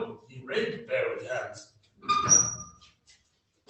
but he raped bear with hands.